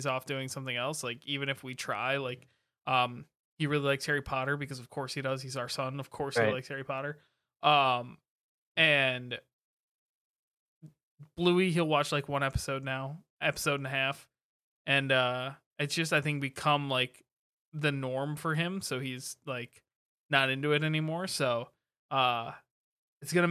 off doing something else. Like even if we try, like um he really likes Harry Potter because of course he does. He's our son. Of course right. he likes Harry Potter. Um and Bluey, he'll watch like one episode now, episode and a half, and uh it's just I think become like the norm for him. So he's like not into it anymore. So uh it's gonna